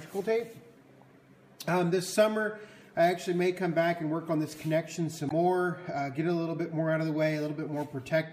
tape. Um, this summer, I actually may come back and work on this connection some more, uh, get a little bit more out of the way, a little bit more protected.